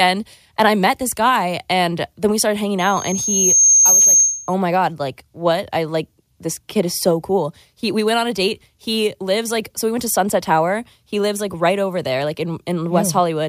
weekend and I met this guy and then we started hanging out and he I was like, oh my god, like what? I like this kid is so cool. He we went on a date. He lives like so we went to Sunset Tower. He lives like right over there, like in in mm. West Hollywood.